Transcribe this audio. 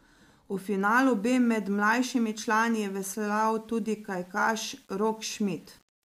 V finalu B med mlajšimi člani je veslal tudi kajakaš Rok Šmit.